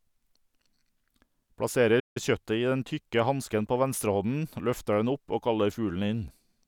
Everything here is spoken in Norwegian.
Plasserer kjøttet i den tykke hansken på venstrehånden, løfter den opp og kaller fuglen inn.